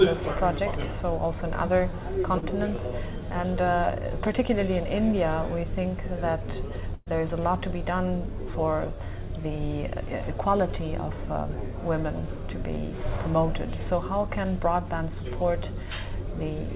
this project, so also in other continents, and uh, particularly in India, we think that there is a lot to be done for the uh, equality of uh, women to be promoted. So how can broadband support the